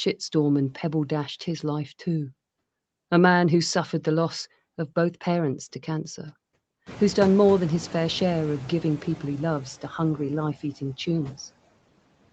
shitstorm and pebble dashed his life too. A man who suffered the loss of both parents to cancer, who's done more than his fair share of giving people he loves to hungry, life eating tumours.